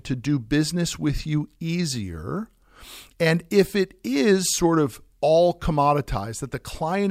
to do business with you easier? And if it is sort of all commoditized, that the client